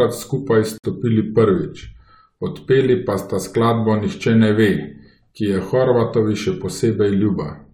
skupaj stopili prvič, odpeli pa sta skladbo Nihče ne ve, ki je Horvatovi še posebej ljuba.